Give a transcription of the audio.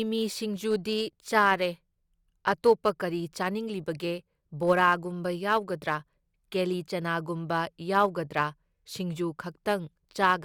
ꯃꯤꯃꯤ ꯁꯤꯡꯖꯨꯗꯤ ꯆꯥꯔꯅ, ꯑꯇꯣꯞꯄ ꯀꯔꯤ ꯆꯥꯅꯤꯡꯂꯤꯕꯒꯦ? ꯕꯣꯔꯥꯒꯨꯝꯕ ꯌꯥꯎꯒꯗ꯭ꯔꯥ, ꯀꯦꯂꯤꯆꯅꯥꯒꯨꯝꯕ ꯌꯥꯎꯒꯗ꯭ꯔꯥ, ꯁꯤꯡꯖꯨ ꯈꯛꯇꯪ